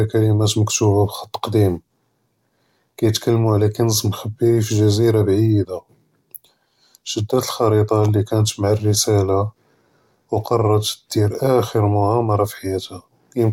קלמאת מכתובה בכת קדם, כיתכּלמו עלא כנעז מחבי פי ג’זירה בעידה, שדות אלח’ריטה לקנת מע אלרסאלה וקררת דיר אחר מגע’מרה פי חיאתה ימקין